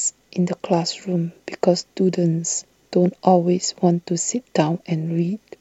in the classroom because students don't always want to sit down and read